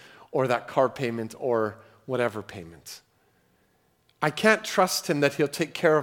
or that car payment or whatever payment. I can't trust him that he'll take care of